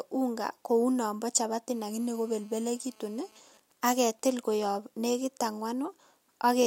unga kou nombo chapati lakini kobelbelekitun ii aketil koyob nekit angwanu